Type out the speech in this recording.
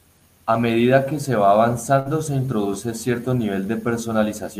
A medida que se va avanzando se introduce cierto nivel de personalización.